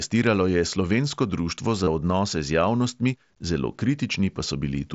Protestiralo je slovensko društvo za odnose z javnostmi, zelo kritični pa so bili